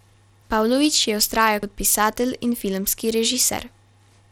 Pavlović je vztrajal kot pisatelj in filmski režiser.